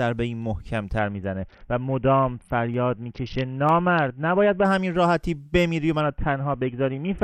ضربه ای محکمتر میزنه و مدام فریاد میکشه نامرد نباید به همین راحتی بمیری و منو تنها بگذاری